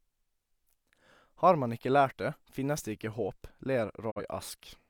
Har man ikke lært det, finnes det ikke håp, ler Roy Ask.